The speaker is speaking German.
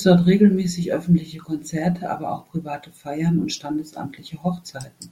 dort regelmäßig öffentliche Konzerte, aber auch private Feiern und standesamtliche Hochzeiten.